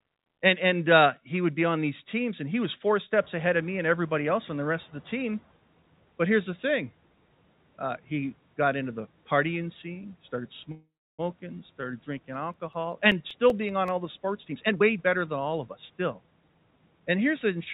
and and uh, he would be on these teams, and he was four steps ahead of me and everybody else on the rest of the team. But here's the thing: uh, he got into the partying scene, started smoking, started drinking alcohol, and still being on all the sports teams, and way better than all of us still. And here's the